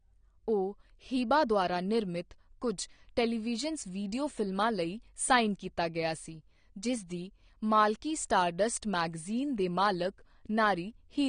ਉਹ ਹਿਬਾ ਦੁਆਰਾ ਨਿਰਮਿਤ ਕੁਝ ਟੈਲੀਵਿਜ਼ਨ ਵੀਡੀਓ ਫਿਲਮਾਂ ਲਈ ਸਾਈਨ ਕੀਤਾ ਗਿਆ ਸੀ, ਜਿਸ ਦੀ ਮਾਲਕੀ ਸਟਾਰਡਸਟ ਮੈਗਜ਼ੀਨ ਦੇ ਮਾਲਕ ਨਾਰੀ